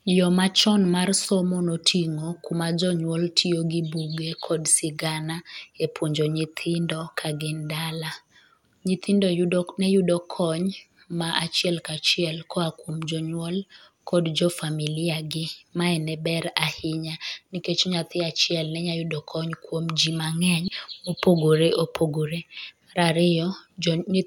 Yo machon mar somo noting'o kuma jonyuol tiyogi buge kod sigana e puonjo nyithindo kagin dala. Nyithindo neyudo kony ma achiel kachiel koya kuom jonyuol kod jofamilia gi, mae neber ahinya nikech nyathi achiel nenya yudo kony kuom jii mang'eny mopogore opogore. Mar ariyo,